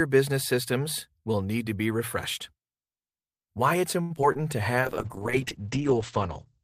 business systems will need to be refreshed why it's important to have a great deal funnel.